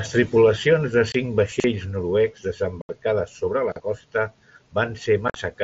tripulacions de cinc vaixells noruecs desembarcades sobre la costa van ser